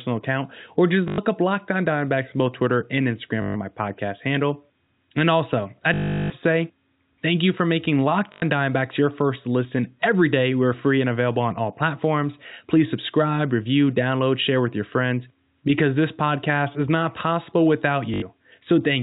account, or just look up Locked On Diamondbacks on both Twitter and Instagram my podcast handle. And also, I to say thank you for making Locked On Diamondbacks your first listen every day. We're free and available on all platforms. Please subscribe, review, download, share with your friends because this podcast is not possible without you. So thank